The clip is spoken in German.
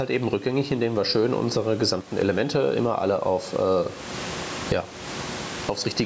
halt eben rückgängig, indem wir schön unsere gesamten Elemente immer alle auf, äh, ja, aufs richtige